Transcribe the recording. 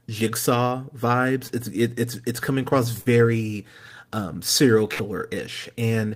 jigsaw vibes. It's it, it's it's coming across very um, serial killer ish, and